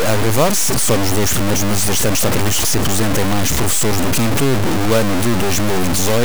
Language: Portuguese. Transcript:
a agravar-se. Só nos dois primeiros meses deste ano está previsto que se aposentem mais professores do que em todo o ano de 2018.